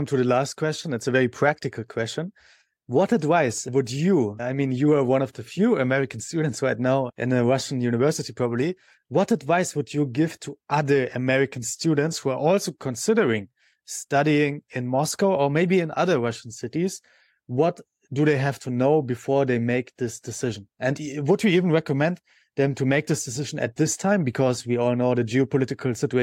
to the last question. It's a very practical question. What advice would you, I mean, you are one of the few American students right now in a Russian university, probably. What advice would you give to other American students who are also considering studying in Moscow or maybe in other Russian cities, what do they have to know before they make this decision? And would you even recommend them to make this decision at this time? Because we all know the geopolitical situation